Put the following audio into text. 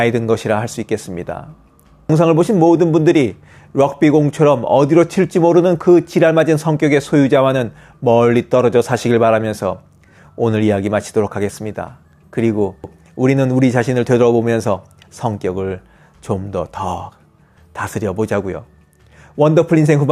든 것이라 할 수 있겠습니다. 영상을 보신 모든 분들이 럭비공처럼 어디로 칠지 모르는 그 지랄맞은 성격의 소유자와는 멀리 떨어져 사시길 바라면서 오늘 이야기 마치도록 하겠습니다. 그리고 우리는 우리 자신을 되돌아보면서 성격을 좀 더더 더 다스려 보자고요. 원더풀 인생